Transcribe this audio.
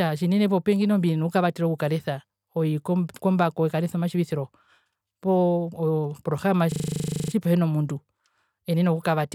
tjinene mbiyenena okukavatera okukaresa oikombako ekaresa omatjivisiro poo oprograma tjipehina mundu eenene okukavatera